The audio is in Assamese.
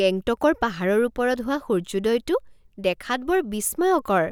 গেংটকৰ পাহাৰৰ ওপৰত হোৱা সূৰ্যোদয়টো দেখাত বৰ বিস্ময়কৰ।